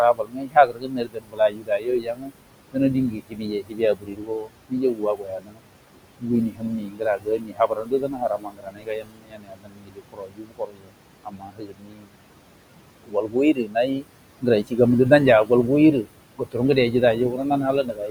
abal ngwə yagərə ngwə naridan bəla yoyu ayyangwə, danla diengə həbiya, həbiy ‘a biəri nguro nəjapu agoya dan wəni nəmn ngərə ngə dan habar an guro danna haram a ngəranay ga yanja nji lie kuro bukor ayyu yual gniwa gərə gəran cie gan məndə danga guru yəna kutura ngəna, amma gual gwuwi hijira yuo gəra ngəran cie gamundə danje ga gual guwi gəro gurura ngəday gyenyu dayyu gyen na’al halal də gal